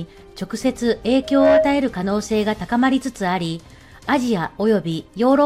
直接影響を与える可能性が高まりつつあり、アジア及びヨーロ